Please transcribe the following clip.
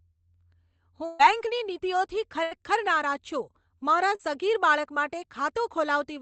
હું બેંકની નીતિઓથી ખરેખર નારાજ છું. મારા સગીર બાળક માટે ખાતું ખોલાવતી